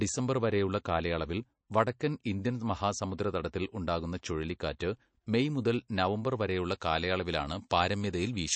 December വരെയുള്ള കാലയളവിൽ വടക്കൻ ഇന്ത്യൻ മഹാസമുദ്ര തടത്തിൽ ഉണ്ടാകുന്ന ചുഴലിക്കാറ്റ് മെയ് മുതൽ നവംബർ വരെയുള്ള കാലയളവിലാണ് പാരമ്യതയിൽ